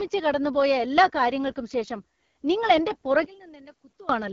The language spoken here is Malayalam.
ഒരുമിച്ച് കടന്നുപോയ എല്ലാ കാര്യങ്ങൾക്കും ശേഷം നിങ്ങൾ എന്‍റെ പുറകിൽ നിന്ന് എന്നെ കുത്തുവാണല്ലോ.